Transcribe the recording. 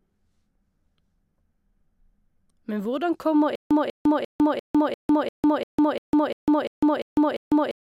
Men hvordan kommer